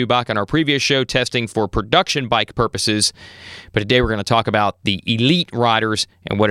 Dubach on our previous show, testing for production bike purposes. But today we're going to talk about the elite riders and what